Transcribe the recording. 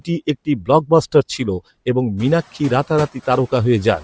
একটি ব্লকবাস্টার ছিল এবং মীনাক্ষী রাতারাতি তারকা হয়ে যান।